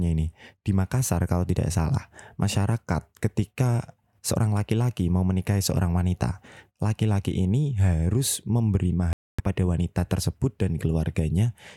ini di Makassar kalau tidak salah masyarakat ketika seorang laki-laki mau menikahi seorang wanita. Laki-laki ini harus memberi mahar kepada wanita tersebut dan keluarganya